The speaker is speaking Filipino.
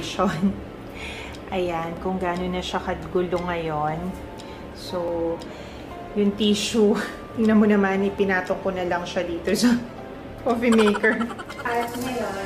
station. Ayan, kung gano'n na siya kagulo ngayon. So, yung tissue, tingnan mo naman, ipinatong ko na lang siya dito sa coffee maker. At ngayon,